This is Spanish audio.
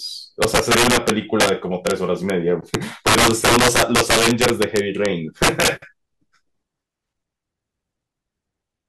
es, o sea, sería una película de como tres horas y media. Podrías hacer los, los Avengers de Heavy Rain.